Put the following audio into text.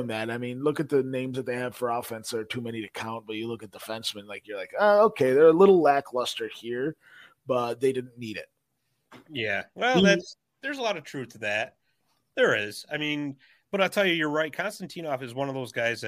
that. I mean, look at the names that they have for offense; there are too many to count. But you look at defensemen, like you're like, oh, okay, they're a little lackluster here but they didn't need it. Yeah. Well, mm-hmm. that's there's a lot of truth to that. There is. I mean, but I'll tell you, you're right. Konstantinov is one of those guys